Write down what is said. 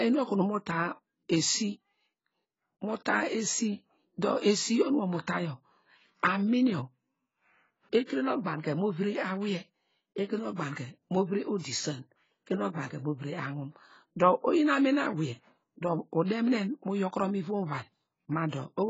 yin okunowor mu ta- a esi, mu ta esi dor esi yor nu wor mu ta yor anuri yor ekire nu ogbanke mo vire awiye, ekire nu ogbanke mo vire odisan ekire nu ogbanke mo vire ahumn, dor oyi anuri awiye udenurien mu yokuro mu ivom uvia ma dor oho